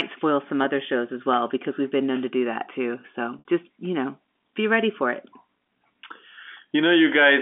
spoil some other shows as well because we've been known to do that too. So just, you know, be ready for it. You know, you guys,